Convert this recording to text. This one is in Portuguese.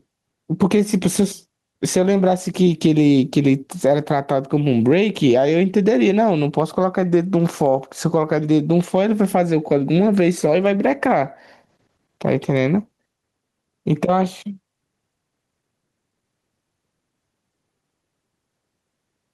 porque, tipo, se eu, se eu lembrasse que, que, ele, que ele era tratado como um break, aí eu entenderia. Não, não posso colocar ele dentro de um for, porque se eu colocar ele dentro de um for, ele vai fazer o código uma vez só e vai brecar. Tá entendendo? Então, acho.